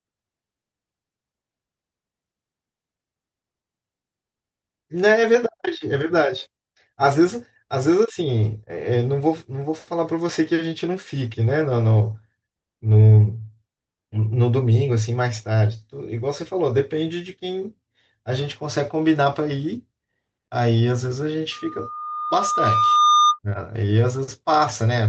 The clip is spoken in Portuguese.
Né, É verdade, é verdade. Às vezes, às vezes assim, é, é, não vou, não vou falar para você que a gente não fique, né? Não, não, no domingo, assim, mais tarde. Tu- Igual você falou, depende de quem a gente consegue combinar para ir. Aí, às vezes, a gente fica bastante. né? Aí, às vezes, passa, né?